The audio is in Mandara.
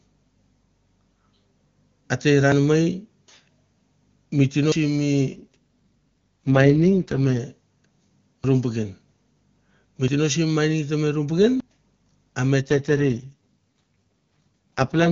a te ran namaei mi tino simi mining te me rumpaken mi tino mi tino sim mining teme rumpaken a metere a palan